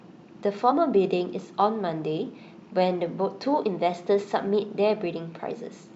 the formal bidding is on Monday when the two investors submit their bidding prices